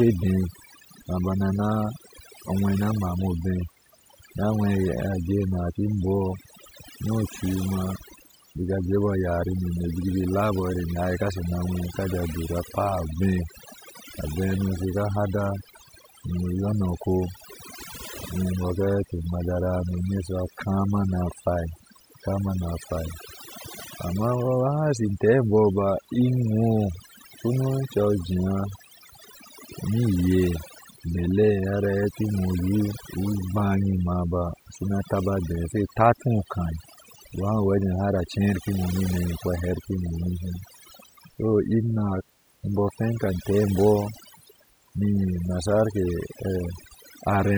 edɔɔ na bana na anwen na mami obe na nwen gainak nocho ma baki jebou yarani meh beki jeh lebɔɔ ka jeh ju dor enake yɔɔ shi markɔɔ amama obeh saukpop anwen inak abehe no. shika hada no. madarano ni sa kama na hweŋ. amma iyɔɔ ba hai shi tehbɔɔ ba iyɔɔ ba iyɔɔ suno su jeh niye bele na hati yɔɔ jeh bane ba shina taba ba deh ba sai titiyɔɔ ukai baha wejeh sai tatiyɔɔ nihom so onak ibou hwedke atehbɔɔ ninasake aram